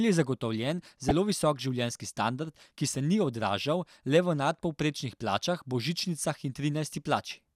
zagotovljen zelo visok življenjski standard, ki se ni odražal le v nadpovprečnih plačah, božičnicah in trinajsti plači.